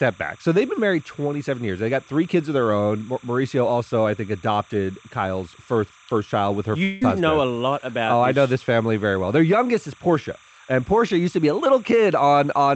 step back. So they've been married 27 years. They got three kids of their own. Mauricio also, I think, adopted Kyle's first first child with her you husband. You know a lot about. Oh, this. I know this family very well. Their youngest is Portia, and Portia used to be a little kid on on